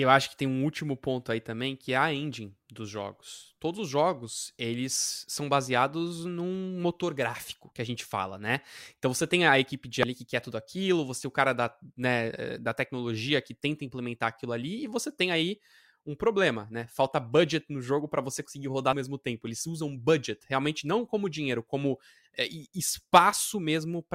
eu acho que tem um último ponto aí também, que é a engine dos jogos. Todos os jogos, eles são baseados num motor gráfico, que a gente fala, né? Então você tem a equipe de ali que quer tudo aquilo, você é o cara da, né, eh, da tecnologia que tenta implementar aquilo ali, e você tem aí um problema, né? Falta budget no jogo para você conseguir rodar mesmo tempo. Eles usam budget, realmente não como dinheiro, como é, espaço mesmo para